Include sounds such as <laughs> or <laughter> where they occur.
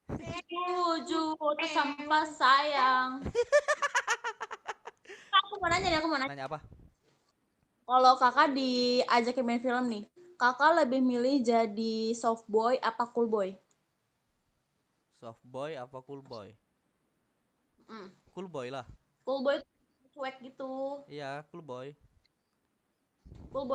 Tujuh itu sampah sayang. <laughs> aku mau nanya nih, aku mau nanya. Nanya apa? Kalau kakak diajakin main film nih, kakak lebih milih jadi soft boy apa cool boy? Soft boy apa cool boy? Mm. Cool boy lah. Cool boy cuek gitu. Iya, cool boy. Cool